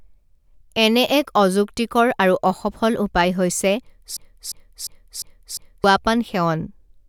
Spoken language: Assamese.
এনে এক অযুক্তিকৰ আৰু অসফল উপায় হৈছে গুৱাপাণ সেৱন